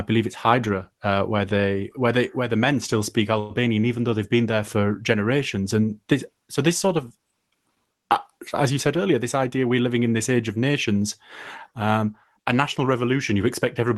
believe it's Hydra, uh, where they where they where the men still speak Albanian, even though they've been there for generations. And this, so this sort of uh, as you said earlier, this idea we're living in this age of nations, um, a national revolution. You expect everybody